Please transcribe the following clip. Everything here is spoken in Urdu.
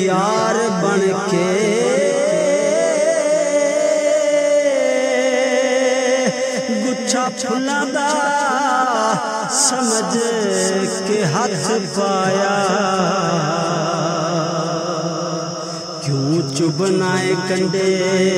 گچا اچھا چھولا سمجھ کے ہاتھ پایا کیوں کنڈے